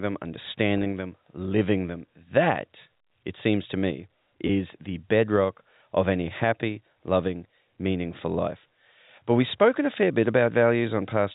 them, understanding them, living them. That, it seems to me, is the bedrock of any happy, loving, meaningful life. But we've spoken a fair bit about values on past